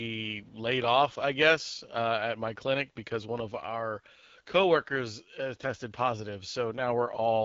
laid off, I guess, uh, at my clinic because one of our coworkers uh, tested positive. So now we're all